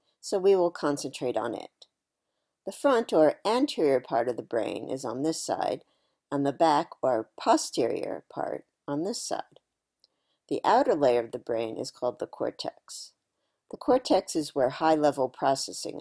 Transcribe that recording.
so we will concentrate on it. The front or anterior part of the brain is on this side, and the back or posterior part on this side. The outer layer of the brain is called the cortex. The cortex is where high-level processing